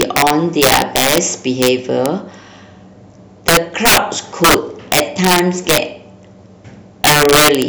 on their best behaviour the crowds could at times get